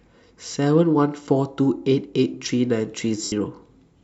seven one four two eight eight three nine three Zero